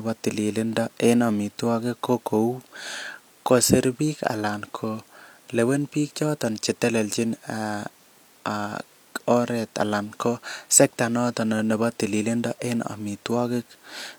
nebo tililindo en amitwogik ko kou koser biik ana ko kolewen biik choton chetelelnjin oret ana ko sector noton nebo tililindo en amitwogik